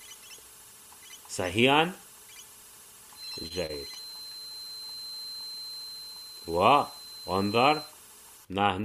صحيح جيد وانظر نحن